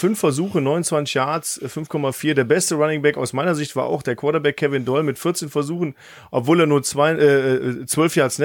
fünf Versuche, 29 Yards, 5,4. Äh, der beste Running Back aus meiner Sicht war auch der Quarterback Kevin Doyle mit 14 Versuchen, obwohl er nur zwei, äh, 12 äh, Yards